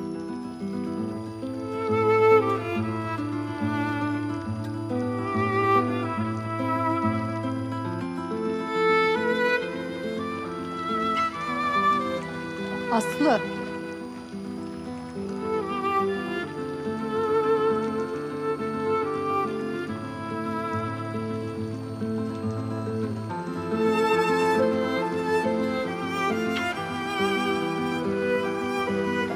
Aslı.